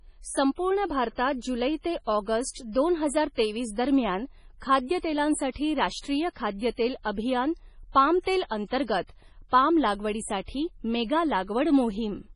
संपूर्ण भारतात जुलै़ ते ऑगस्ट दोन हजार तेवीस दरम्यान खाद्यतेलांसाठी राष्ट्रीय खाद्यतेल अभियान पाम तेल अंतर्गत पाम लागवडीसाठी मेगा लागवड मोहीम